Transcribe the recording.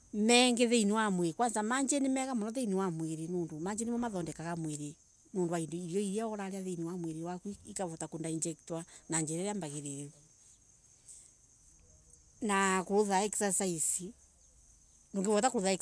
Mengi thiini wa mwili kwanja mai ni mega muno thiini wa mwili. Mai nimo mathotekaga mwili mai nimo matumaga irio thiini wa mwili waku ikavota kudigestwo na kurotha exercise ndugivota kuvotha